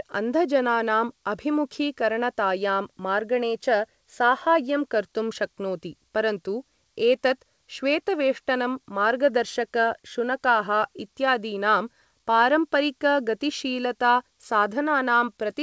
अन्धजनानाम् अभिमुखीकरणतायां मार्गणे च साहाय्यं कर्तुं शक्नोति, परन्तु एतत् श्वेतवेष्टनं मार्गदर्शक शुनकाः इत्यादीनां पारम्परिकगतिशीलतासाधनानां